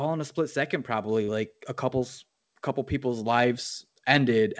all in a split second probably like a couple's couple people's lives ended